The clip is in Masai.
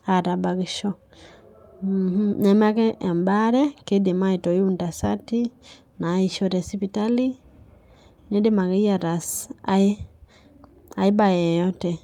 atakisho. Neme ake ebare kidim aitoyu intasati naisho te sipitali. Kidim akeyie ataas ae bae yoyote